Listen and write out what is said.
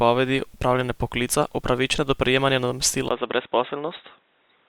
prepovedi opravljanja poklica, upravičene do prejemanja nadomestila za brezposelnost?